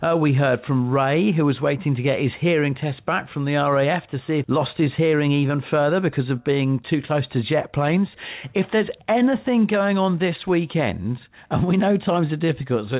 Uh, we heard from Ray, who was waiting to get his hearing test back from the RAF to see if lost his hearing even further because of being too close to jet planes. If there's anything going on this weekend, and we know times are difficult, difficult, so